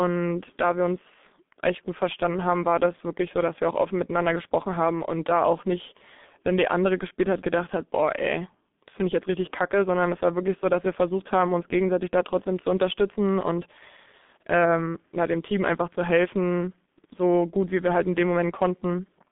Und da wir uns echt gut verstanden haben, war das wirklich so, dass wir auch offen miteinander gesprochen haben und da auch nicht, wenn die andere gespielt hat, gedacht hat, boah, ey, das finde ich jetzt richtig kacke, sondern es war wirklich so, dass wir versucht haben, uns gegenseitig da trotzdem zu unterstützen und ähm, ja, dem Team einfach zu helfen, so gut wie wir halt in dem Moment konnten.